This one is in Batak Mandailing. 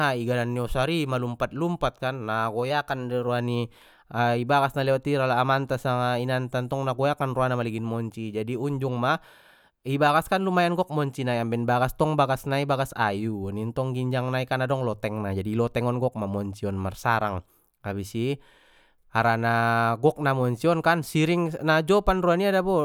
di ganan ni osar i malumpat lumpat kan nagoyakan dei roa ni i bagas na lewat i lala amanta sanga inanta ntong na goyakan roana maligin monci i jadi unjung ma ibagas kan lumayan gok monci nai amben bagas tong bagas nai bagas ayu oni tong ginjang nai kan adong loteng na jadi lotengon gok ma monci on marsarang habis i harana gok na monci on kan na jopan ro nia dabo